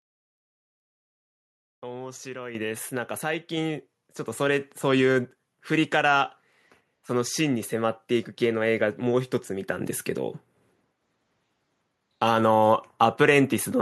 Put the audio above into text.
面白いです。なんか最近、ちょっとそれ、そういう振りから、その真に迫っていく系の映画、もう一つ見たんですけど、あの、アプレンティスド